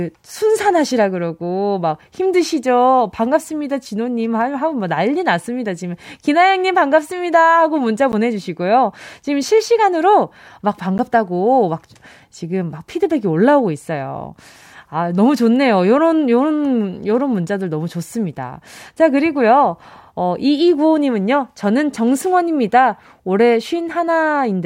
순산하시라 그러고 막 힘드시죠? 반갑습니다. 진호님 하면뭐 난리 났습니다. 지금 기나영님 반갑습니다. 하고 문자 보내주시고요. 지금 실시간으로 막 반갑다고 막 지금 막 피드백이 올라오고 있어요. 아, 너무 좋네요. 요런, 요런, 요런 문자들 너무 좋습니다. 자, 그리고요. 어, 이이구호님은요 저는 정승원입니다. 올해 쉰 하나인데,